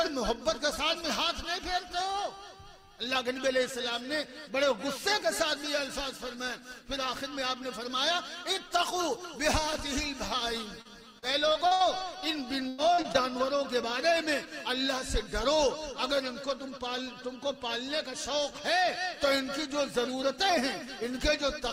پر محبت کے ساتھ میں ہاتھ نہیں پھیلتے ہو اللہ غنیبی علیہ السلام نے بڑے غصے کے ساتھ بھی الفاظ فرمائے پھر آخر میں آپ نے فرمایا بہاتی ہی بھائی اے لوگوں ان بنبول جانوروں کے بارے میں اللہ سے ڈرو اگر ان کو تم کو پالنے کا شوق ہے تو ان کی جو ضرورتیں ہیں ان کے جو